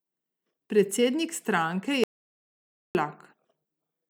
Predsednik stranke Deželak.